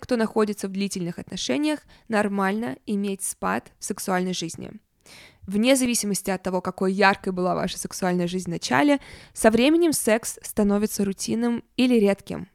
кто находится в длительных отношениях, нормально иметь спад в сексуальной жизни. Вне зависимости от того, какой яркой была ваша сексуальная жизнь в начале, со временем секс становится рутинным или редким,